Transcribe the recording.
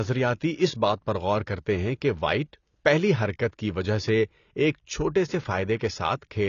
نظریاتی اس بات پر غور کرتے ہیں کہ وائٹ، پہلی حرکت کی وجہ سے، ایک چھوٹے سے فائدے کے ساتھ کھیل